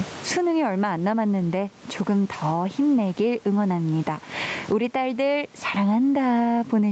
수능이 얼마 안 남았는데 조금 더 힘내길 응원합니다. 우리 딸들 사랑한다